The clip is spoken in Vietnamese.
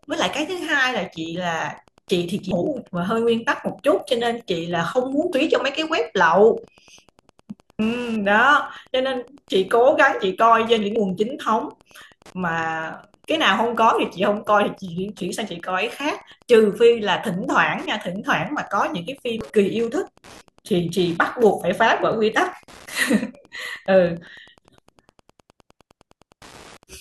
với lại cái thứ hai là chị là chị thì chị hủ và hơi nguyên tắc một chút cho nên chị là không muốn suý cho mấy cái web lậu đó cho nên chị cố gắng chị coi trên những nguồn chính thống mà cái nào không có thì chị không coi thì chị chuyển chuyển sang chị coi cái khác trừ phi là thỉnh thoảng nha thỉnh thoảng mà có những cái phim kỳ yêu thích thì chị bắt buộc phải phá vỡ quy tắc ừ.